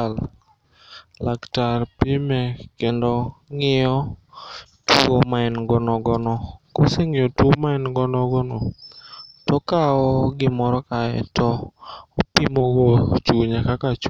Laktar pime kendo ng'iyo tuo maengo nogono. Koseng'eyo tuo ma en godo nogono tokao gimoro kae topimogo chunye kaka